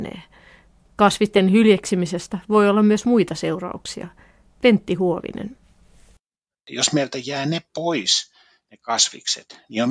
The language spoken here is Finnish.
Kasvisten hyljeksimisestä voi olla myös muita seurauksia. Pentti Huovinen. Jos meiltä jää ne pois, ne kasvikset, niin on